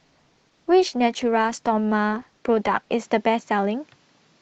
Which Natura Stoma Product IS The Best Selling